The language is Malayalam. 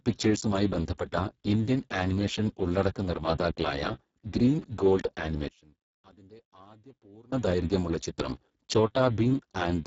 പിക്ചേഴ്സുമായി ബന്ധപ്പെട്ട ഇന്ത്യൻ ആനിമേഷൻ ഉള്ളടക്ക നിർമ്മാതാക്കളായ ഗ്രീൻ ഗോൾഡ് ആനിമേഷൻ അതിന്റെ ആദ്യ പൂർണ്ണ ദൈർഘ്യമുള്ള ചിത്രം ഛോട്ടാ ഭീം ആന്റ്